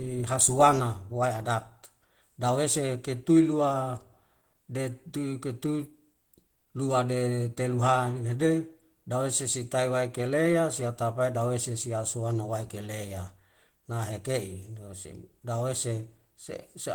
sihasu wana uwai adat, dawese hetitui lua luade teluha'an ede dawese sitai wai kele'a sihatapai dawese sisihasuana wai kele'a na heke'i dawese se se